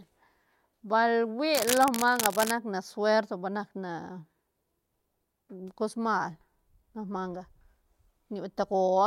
bañ huila lo manga va nacne suert o ba nacne cos mal nac manga niu tagol